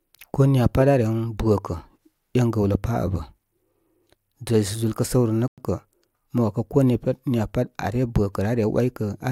ko niya pat aren bəkə én gəwlə pa abə. Daysə zúl kə səw rə nə kə, ma ‘wakə ko niya pat are bəkərəare ‘waykə, are